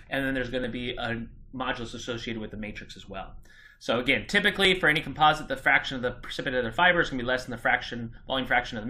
and then there's going to be a modulus associated with the matrix as well so again typically for any composite the fraction of the precipitate or fiber is going to be less than the fraction volume fraction of the